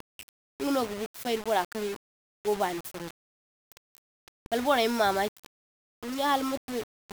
ingano gabu kafaida burra kango bani samay kalburraima mamaki e manai halamatai